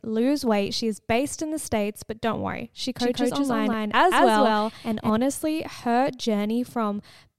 lose weight. She is based in the States, but don't worry, she coaches online as well. And honestly, her journey from